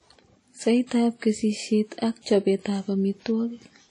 Saitab kesisiet ak chobetab amitwogiik.